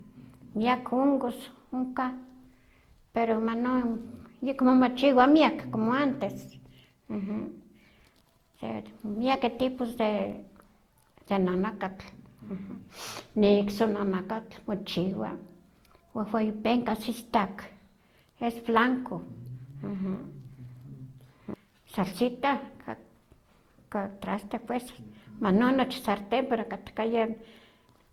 miak hongos onka, pero manon yekmo mochiwa miak como antes, se miakeh tipos de de nanakatl, ni iksonanakatl mochiwa, wehweyi penkas istak, es blanco, salsita ka ka traste pues manon nochi sarten, pero katkaya